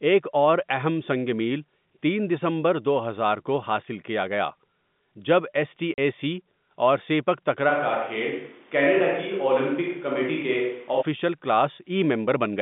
ایک اور اہم سنگ میل تین دسمبر دو ہزار کو حاصل کیا گیا، جب ایس ٹی اے سی اور سیپک تکرا کا کھیل کینیڈا کی اولمپک کمیٹی کے آفیشل کلاس ای ممبر بن